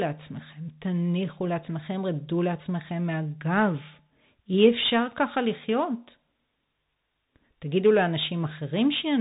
לעצמכם, תניחו לעצמכם, רדו לעצמכם מהגב. אי אפשר ככה לחיות. תגידו לאנשים אחרים